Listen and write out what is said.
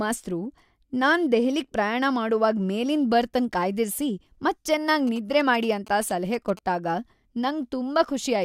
ಗುಮಾಸ್ತ್ರು ನಾನ್ ದೆಹಲಿಗೆ ಪ್ರಯಾಣ ಮಾಡೋವಾಗ್ ಮೇಲಿನ ಬರ್ತ್ ಅನ್ ಕಾಯ್ದಿರಿಸಿ ಮತ್ ಚೆನ್ನಾಗಿ ನಿದ್ರೆ ಮಾಡಿ ಅಂತ ಸಲಹೆ ಕೊಟ್ಟಾಗ್ ನಂಗ್ ತುಂಬಾ ಖುಷಿ